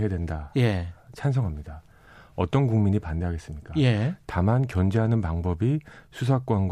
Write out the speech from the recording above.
된다. 예. 찬성합니다. 어떤 국민이 반대하겠습니까? 예. 다만 견제하는 방법이 수사권과